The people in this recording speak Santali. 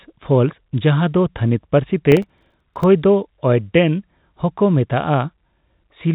ᱯᱷᱚᱞᱥ, ᱡᱟᱦᱟᱸ ᱫᱚ ᱛᱷᱟᱹᱱᱤᱛ ᱯᱟᱹᱨᱥᱤᱛᱮ ᱠᱷᱚᱭᱫᱚ ᱳᱭᱮᱴᱰᱮᱱ ᱦᱚᱸᱠᱚ ᱢᱮᱛᱟᱜᱼᱟ,